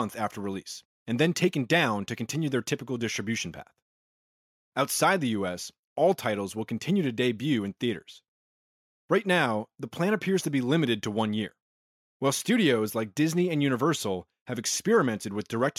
month after release, and then taken down to continue their typical distribution path. Outside the US, all titles will continue to debut in theaters. Right now, the plan appears to be limited to one year, while studios like Disney and Universal have experimented with direct